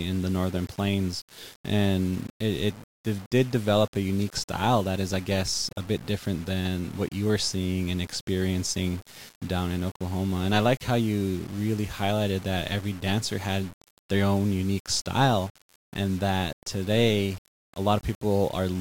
in the Northern Plains, and it, it did develop a unique style that is, I guess, a bit different than what you were seeing and experiencing down in Oklahoma. And I like how you really highlighted that every dancer had their own unique style, and that today a lot of people are